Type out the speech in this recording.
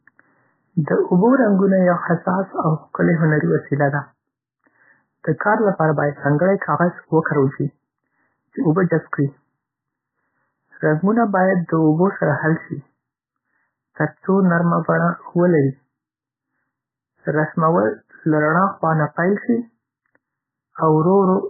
د اوبو رنګونه یو حساس او ښکلی هنري وسیله ده. د کار لپاره باید ځانګړی کاغذ وکارول شي چې اوبه جذب کړي. رنګونه باید د اوبو سره حل شي تر څو نرمه بڼه ولري. رسمول له رڼا خوا نه پېل شي او ورو ورو